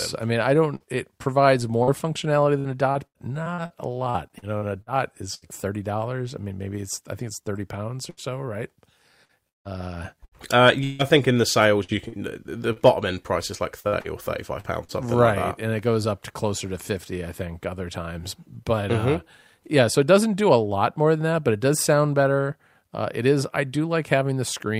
I mean, I don't. It provides more functionality than a dot, but not a lot. You know, and a dot is like thirty dollars. I mean, maybe it's I think it's thirty pounds or so, right? Uh, uh, yeah, I think in the sales you can the bottom end price is like thirty or thirty five pounds something. Right, like and it goes up to closer to fifty, I think, other times. But mm-hmm. uh, yeah, so it doesn't do a lot more than that, but it does sound better. Uh, it is. I do like having the screen